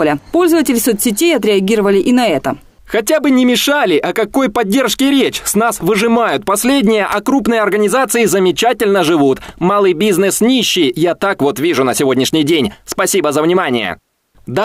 Пользователи соцсетей отреагировали и на это. Хотя бы не мешали, о какой поддержке речь. С нас выжимают последние, а крупные организации замечательно живут. Малый бизнес нищий, я так вот вижу на сегодняшний день. Спасибо за внимание.